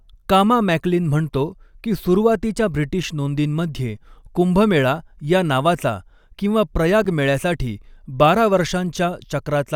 कामा मॅक्लीन म्हणतो की सुरुवातीच्या ब्रिटीश नोंदींमध्ये 'कुंभमेळा' या नावाचा किंवा प्रयाग मेळ्यासाठी बारा वर्षांच्या चक्राचा